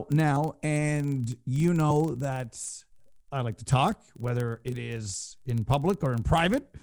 now, and you know that I like to talk, whether it is in public or in private.